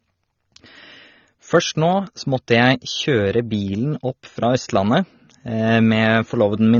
Først nå så måtte jeg kjøre bilen opp fra Østlandet med forloveden